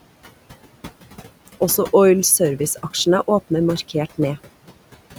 Også oil service-aksjene åpner markert ned.